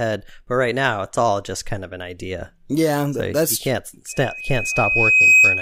ahead. But right now, it's all just kind of an idea. Yeah, so that's you can't st- can't stop working for an